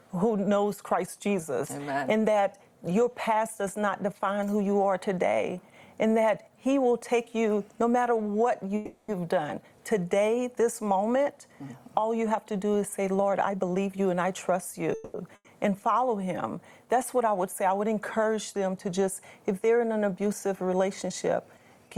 who knows Christ Jesus, Amen. and that your past does not define who you are today in that He will take you no matter what you've done. Today, this moment, mm-hmm. all you have to do is say, Lord, I believe you and I trust you, and follow Him. That's what I would say. I would encourage them to just, if they're in an abusive relationship,